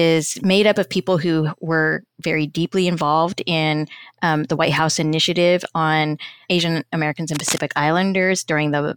is made up of people who were very deeply involved in um, the white house initiative on asian americans and pacific islanders during the